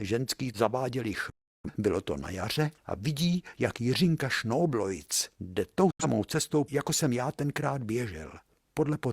ženský zaváděli chmel, bylo to na jaře, a vidí, jak Jiřinka Šnoblojc jde tou samou cestou, jako jsem já tenkrát běžel, podle